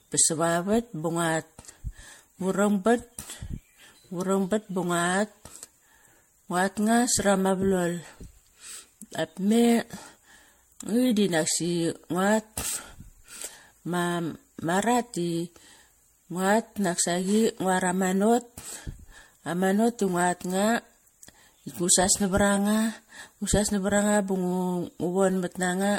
ba sa vavot ba nguat. Ngu rangbat, ngu rangbat ba nguat, nguat nga sarama valol. Dap me dinak si nguat. Ma rat di nguat nak saqi, nguat ama not, ama not di nguat nga, ngu sas navar anga ba ngu von mat nanga.